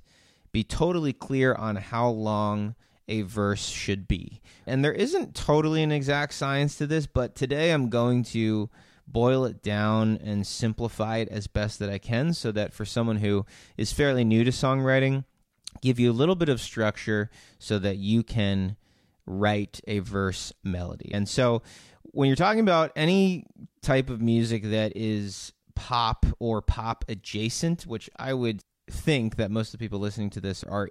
be totally clear on how long a verse should be. And there isn't totally an exact science to this, but today I'm going to boil it down and simplify it as best that I can so that for someone who is fairly new to songwriting, give you a little bit of structure so that you can write a verse melody. And so when you're talking about any type of music that is pop or pop adjacent, which I would think that most of the people listening to this are